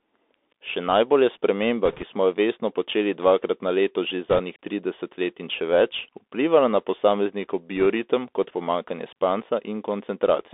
Še najbolj je sprememba, ki smo jo vestno počeli dvakrat na leto že zadnjih trideset let in še več, vplivala na posameznikov bioritem kot pomanjkanje spanca in koncentracije.